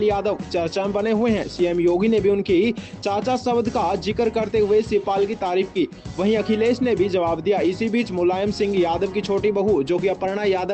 यादव चर्चा में बने हुए हैं सीएम योगी ने भी उनकी चाचा शब्द का जिक्र करते हुए शिवपाल की तारीफ की वहीं अखिलेश ने भी जवाब दिया इसी बीच मुलायम सिंह यादव की छोटी बहू जो कि अपर्णा यादव